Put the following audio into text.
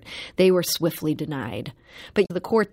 They were swiftly denied. But the court